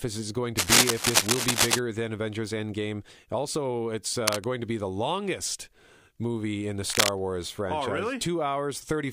office is going to be, if this will be bigger than Avengers Endgame. Also, it's uh, going to be the longest movie in the Star Wars franchise. Oh, really? Two hours, 35